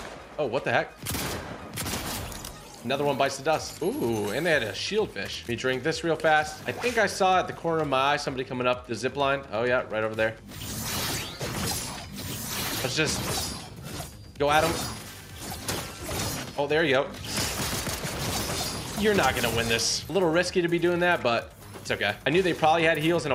Oh, what the heck? Another one bites the dust. Ooh, and they had a shield fish. Let me drink this real fast. I think I saw at the corner of my eye somebody coming up the zip line. Oh yeah, right over there. Let's just Go at him. Oh, there you go. You're not going to win this. A little risky to be doing that, but it's okay. I knew they probably had heals and I